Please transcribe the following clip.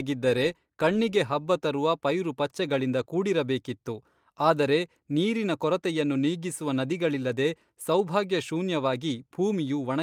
ಕಣ್ಣಿಗೆ ಹಬ್ಬ ತರುವ ಪೈರುಪಚ್ಚೆಗಳಿಂದ ಕೂಡಿರಬೇಕಿತ್ತು ಆದರೆ ನೀರಿನ ಕೊರತೆಯನ್ನು ನೀಗಿಸುವ ನದಿಗಳಿಲ್ಲದೆ ಸೌಭಾಗ್ಯ ಶೂನ್ಯವಾಗಿ ಭೂಮಿಯು